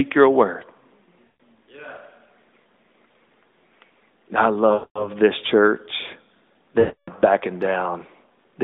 your word. I love this church. They're not backing down,